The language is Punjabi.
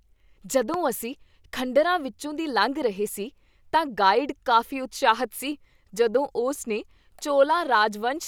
ਜਦੋਂ ਅਸੀਂ ਖੰਡਰਾਂ ਵਿੱਚੋਂ ਦੀ ਲੰਘ ਰਹੇ ਸੀ ਤਾਂ ਗਾਈਡ ਕਾਫ਼ੀ ਉਤਸ਼ਾਹਿਤ ਸੀ ਜਦੋਂ ਉਸ ਨੇ ਚੋਲਾ ਰਾਜਵੰਸ਼